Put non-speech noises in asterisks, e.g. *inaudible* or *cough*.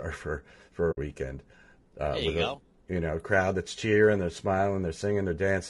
*laughs* for for weekend. Uh, there you go. you know, crowd that's cheering, they're smiling, they're singing, they're dancing,